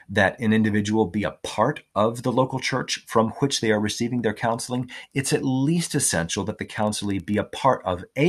that an individual be a part of the local church from which they are receiving their counseling, it's at least essential that the counselee be a part of a